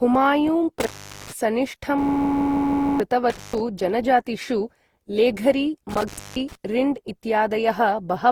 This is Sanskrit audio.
हुमायून् सनिष्ठं कृतवत्सु जनजातिषु लेघरी, रिण्ड् इत्यादयः बहवः